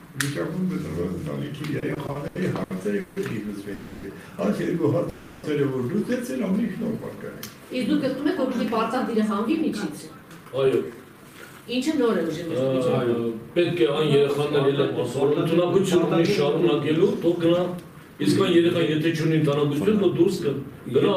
միջակայքում գտնվող ընտանիքի երեխաների հարցերը լուծվեն։ Այս երկու հարցերը որ լուծեցեն, ամեն ինչ նորմալ կանի։ Իսկ դուք գտնում եք որ պիտի բարձրադիրը հանվի միջից։ Այո։ Ինչը նոր է ուժի մեջ։ Այո, պետք է այն երեխաները լավ հասարակությունն ունի շարունակելու, թող գնա Իսկ այն երեխան եթե չունի ընտանեկություն, նա դուրս կա, գնա